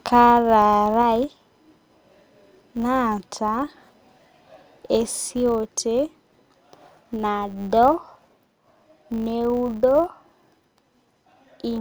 enkararae naata esiote nado neudo